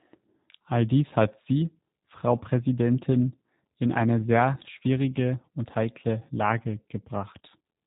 All dies hat Sie, Frau Präsidentin, in eine sehr schwierige und heikle Lage gebracht.